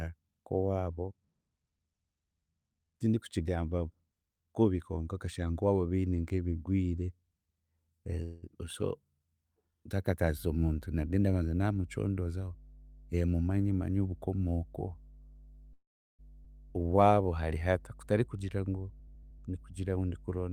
owaabo tindikukigamba kubi konka okashanga nk'owaabo baine nk'ebigwire, e- oso- ntakataasize omuntu nandenda manze naamucondoozaho, mumanye manye n'obukomooko, owaabo hari hata kutari kugira ngu ndikuronda ngu owaabo